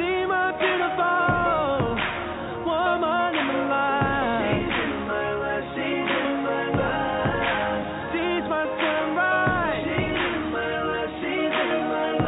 see my